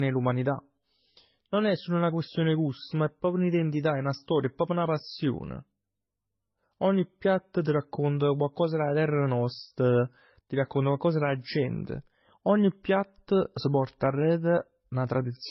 'e l'umanità. Nun è sul 'na questione 'e gust ma è proprio n'identità, 'na storia, è proprio 'na passion. Ogni piatto t' raccont quacc'cos d' 'a terra nosta. Ti racconta quacc'cos d' 'a gent. Ogni piatto s' port arret 'na tradizion.